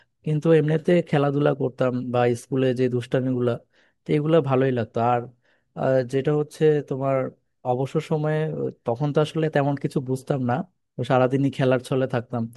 কিন্তু এমনিতে খেলাধুলা করতাম বা স্কুলে যে দুষ্টামিগুলা তো এগুলা ভালোই লাগতো আর আহ, যেটা হচ্ছে তোমার অবসর সময়ে আহ, তখন তো আসলে তেমন কিছু বুঝতাম না তো সারাদিনই খেলার ছলে থাকতাম